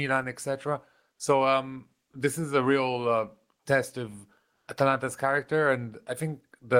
Milan, etc. So um, this is a real uh, test of Atalanta's character. And I think